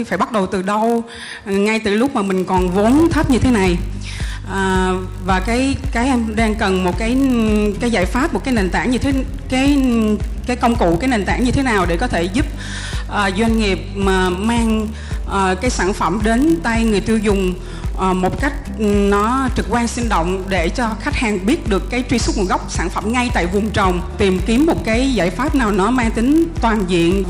phải bắt đầu từ đâu ngay từ lúc mà mình còn vốn thấp như thế này à, và cái cái em đang cần một cái cái giải pháp một cái nền tảng như thế cái cái công cụ cái nền tảng như thế nào để có thể giúp uh, doanh nghiệp mà mang uh, cái sản phẩm đến tay người tiêu dùng Ờ, một cách ừ, nó trực quan sinh động để cho khách hàng biết được cái truy xuất nguồn gốc sản phẩm ngay tại vùng trồng tìm kiếm một cái giải pháp nào nó mang tính toàn diện